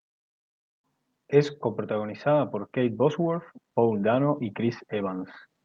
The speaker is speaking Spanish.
Es co-protagonizada por Kate Bosworth, Paul Dano y Chris Evans.